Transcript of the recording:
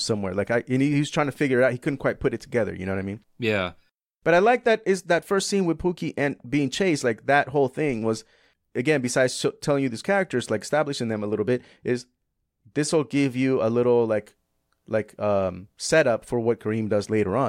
somewhere. Like I, and he, he was trying to figure it out. He couldn't quite put it together. You know what I mean? Yeah. But I like that is that first scene with Pookie and being chased. Like that whole thing was, again, besides t- telling you these characters, like establishing them a little bit, is this will give you a little like like um setup for what Kareem does later on.